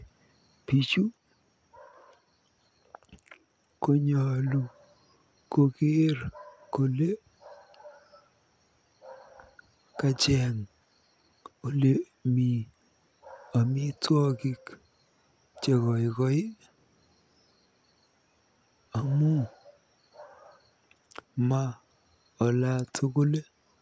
bichu konyolu koker kole kacheng olemi omitwogik chekoikoi amu ma olatugul